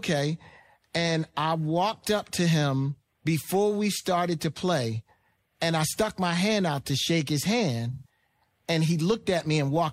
okay. And I walked up to him before we started to play. And I stuck my hand out to shake his hand. And he looked at me and walked